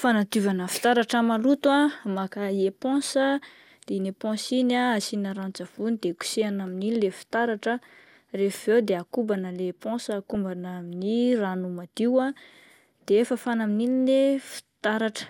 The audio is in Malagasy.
fanadiovana fitaratra maloto ah, maka eponsa de iny eponsa iny ah asiana ranon-tsavony de kosehina amin'iny ilay fitaratra rehefa avy eo dia akobana le eponsa, akobana amin'ny rano madio de fafana amin'iny le fitaratra